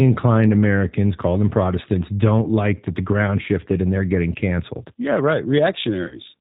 inclined Americans, call them Protestants, don't like that the ground shifted and they're getting canceled. Yeah, right. Reactionaries.